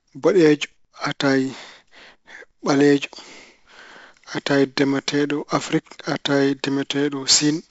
boɗeejo, ataye ɓaleejo, ataye demeteeɗo Afirik, ataye demeteeɗo Siin.